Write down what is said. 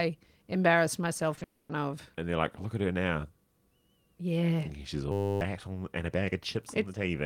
embarrassed myself of. And they're like, look at her now. Yeah. She's that on, and a bag of chips on the TV.